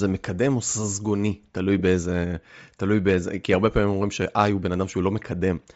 מקדם או ססגוני, תלוי באיזה, תלוי באיזה, כי הרבה פעמים אומרים ש-I הוא בן אדם שהוא לא מקדם